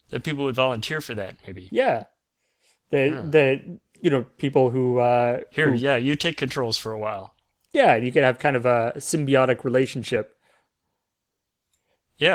that people would volunteer for that maybe yeah that yeah. that you know people who uh here who, yeah you take controls for a while yeah you could have kind of a symbiotic relationship yeah